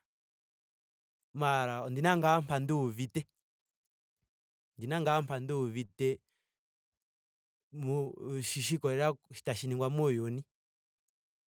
maara ondina ngaa mpa nduuvite. ondina ngaa mpa nduuvite mo- shiikolelela shi tashi ningwa muuyuni.